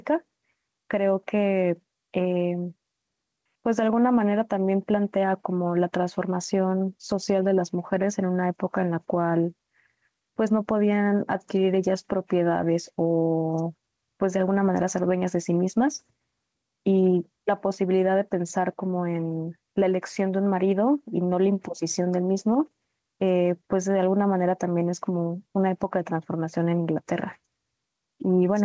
creo que, eh, pues de alguna manera también plantea como la transformación social de las mujeres en una época en la cual, pues no podían adquirir ellas propiedades o, pues de alguna manera ser dueñas de sí mismas y la posibilidad de pensar como en la elección de un marido y no la imposición del mismo, eh, pues de alguna manera también es como una época de transformación en Inglaterra. Y bueno,